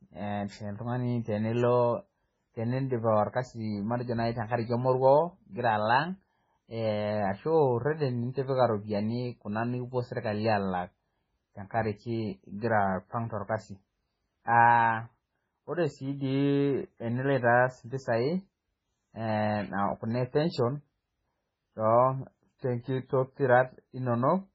entungani tenilo, teniindim olkasi matejo naii tengaraki emoruao nigira alo aang' ashuu reteni nitipika iropiyiani, kuna nikipuo sirkali alaak tengaraki igira alo aipang' te ilkasi, kore sii enilo aitaas mpisai kuna epenshon te nkitokirat inono,